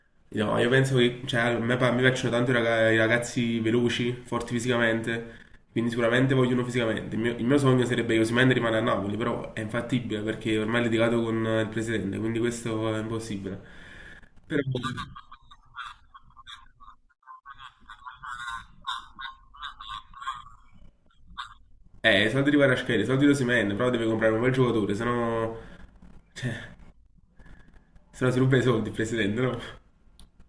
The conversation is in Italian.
No, io penso che cioè, a me pa- mi piacciono tanto i raga- i ragazzi veloci, forti fisicamente, quindi sicuramente voglio uno fisicamente. Il mio, il mio sogno sarebbe che Osimhen rimane a Napoli, però è infattibile perché ormai è litigato con eh, il presidente, quindi questo è impossibile. Però Eh, i soldi di Kvaratskhelia, i soldi di Osimhen, però deve comprare un bel giocatore, sennò... Cioè, sennò si ruba i soldi il presidente, no?